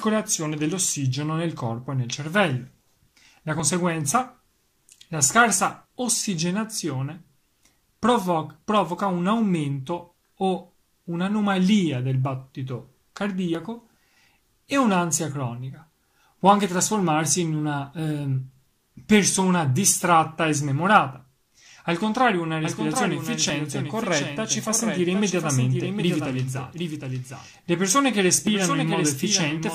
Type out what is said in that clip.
circolazione dell'ossigeno nel corpo e nel cervello. La conseguenza, la scarsa ossigenazione provoca un aumento o un'anomalia del battito cardiaco e un'ansia cronica. Può anche trasformarsi in una eh, persona distratta e smemorata. Al contrario, una respirazione efficiente e corretta ci fa sentire immediatamente rivitalizzati. Le persone che respirano in modo efficiente